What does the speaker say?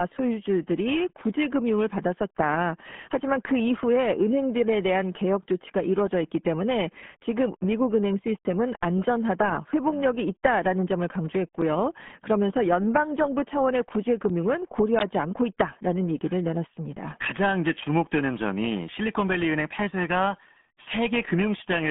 소유주들이 구제금융을 받았었다. 하지만 그 이후에 은행들에 대한 개혁 조치가 이루어져 있기 때문에 지금 미국 은행 시스템은 안전하다, 음. 회복력이 있다라는 점을 강조했고요. 그러면서 연방정부 차원의 구제금융은 고려하지 않고 있다라는 얘기를 내놨습니다. 가장 이제 주목되는 점이 실리콘밸리 은행 폐쇄가 세계 금융시장에도